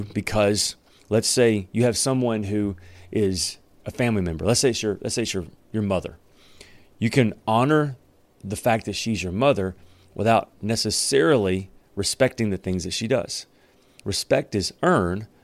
because let's say you have someone who is a family member. Let's say it's your let's say it's your, your mother. You can honor the fact that she's your mother without necessarily respecting the things that she does respect is earned,